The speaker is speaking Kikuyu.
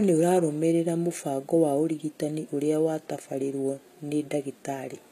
nĩũrarũmĩrĩra mũbango wa ũrigitani ũrĩa watabarĩirwo nĩ ndagĩtarĩ